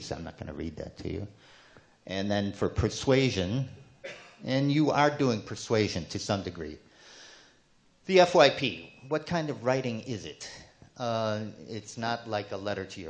I'm not going to read that to you. And then for persuasion, and you are doing persuasion to some degree. The FYP, what kind of writing is it? Uh, it's not like a letter to your